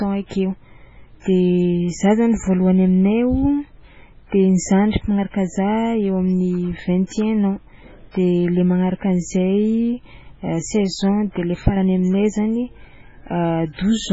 ans akeo de za zany voalohany aminay o de ny zandriky magnaraka za eo amin'ny vingt et un ans de magnaraka an'zay seize ans de le farany aminay zany douze